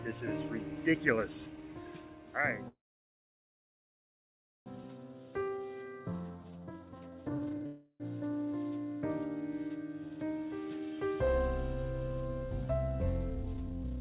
this is ridiculous all right